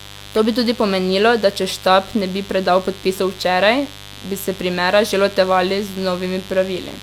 To bi tudi pomenilo, da če štab ne bi predal podpisov včeraj, bi se primera že lotevali z novimi pravili.